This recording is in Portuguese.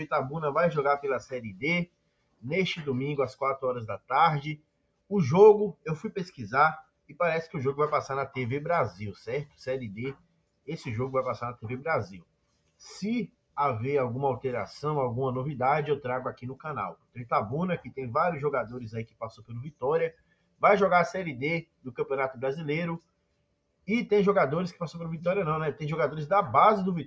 Itabuna vai jogar pela Série D Neste domingo às 4 horas da tarde O jogo, eu fui pesquisar E parece que o jogo vai passar na TV Brasil, certo? Série D, esse jogo vai passar na TV Brasil Se haver alguma alteração, alguma novidade Eu trago aqui no canal O então, Itabuna, que tem vários jogadores aí que passou pelo Vitória Vai jogar a Série D do Campeonato Brasileiro e tem jogadores que passou pelo Vitória não, né? Tem jogadores da base do